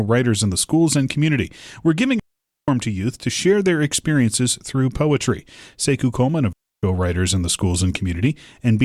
Writers in the Schools and Community. We're giving to youth to share their experiences through poetry. Sekou Coleman of Asheville Writers in the Schools and Community and